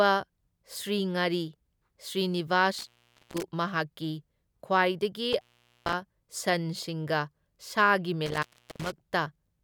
ꯁ꯭ꯔꯤꯉꯔꯤ ꯁ꯭ꯔꯤꯅꯤꯕꯥꯁ ꯃꯍꯥꯛꯀꯤ ꯈꯨꯋꯥꯏꯗꯒꯤ ꯁꯟꯁꯤꯡꯒ ꯁꯥꯒꯤ ꯃꯦꯂꯥꯒꯤꯗꯃꯛꯇ